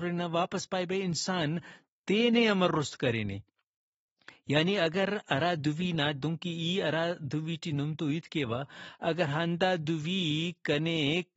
ہُرنہ واپس پائے بھئی انسان تینے امر رُست کرینے۔ یعنی اگر ہرا دُوی نا دُنکہ ای ہرا دُوی ٹی نم تو ہیت کیوہ اگر ہندا دُوی کنے